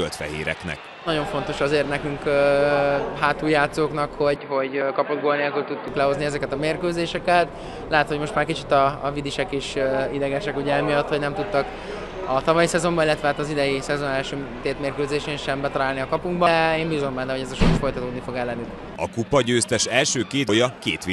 zöldfehéreknek. Nagyon fontos azért nekünk hátuljátszóknak, hogy, hogy kapott gól nélkül tudtuk lehozni ezeket a mérkőzéseket. Lehet, hogy most már kicsit a, a vidisek is idegesek ugye emiatt, hogy nem tudtak a tavalyi szezonban, illetve hát az idei szezon első tétmérkőzésén sem betalálni a kapunkba, de én bízom benne, hogy ez a sorozat folytatódni fog ellenük. A kupa győztes első két gólja két